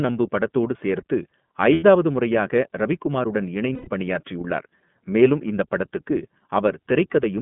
அம்பு' படத்தோடு சேர்த்து ஐந்தாவது முறையாக ரவிக்குமாருடன் இணைந்து பணியாற்றியுள்ளார், மேலும் இந்தப் படத்துக்கு அவர் திரைக்கதையும்